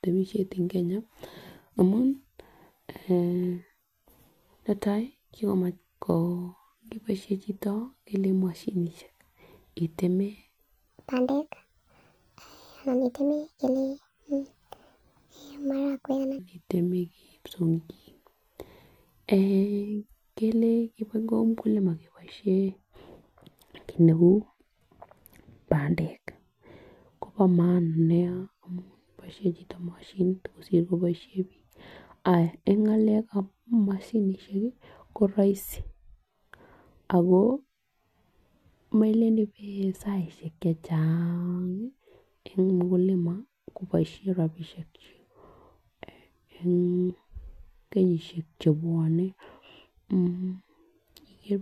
temishet en Kenya amun eeh, netai kikomavh ko niboishen choto ngele moshinishek itemen pandek ana itemen ngele eh marakwek anan item kipsomhik eh ngele komokongen mukulima keboishen kit neu pandek kobo maanan Nia amun boishoni chito moshinit kosir bik, en ngalekab moshinishek ko roisi melen ibe saishek chechang nia en mukulima kiboishen rabishek chik en kenyoshek chebwone mmh